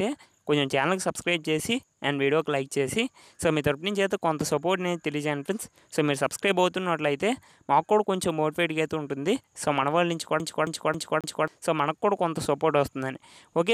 కొంచెం ఛానల్కి సబ్స్క్రైబ్ చేసి అండ్ వీడియోకి లైక్ చేసి సో మీ తరపు నుంచి అయితే కొంత నేను తెలియజేయండి ఫ్రెండ్స్ సో మీరు సబ్స్క్రైబ్ అవుతున్నట్లయితే మాకు కూడా కొంచెం మోటివేట్గా అయితే ఉంటుంది సో మన వాళ్ళ నుంచి కూడా సో మనకు కూడా కొంత సపోర్ట్ వస్తుందని ఓకే